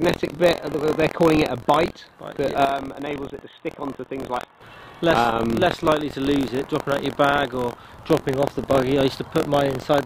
magnetic bit, uh, they're calling it a bite, bite that yeah. um, enables it to stick onto things like Less, um, less likely to lose it, dropping out your bag or dropping off the buggy. I used to put mine inside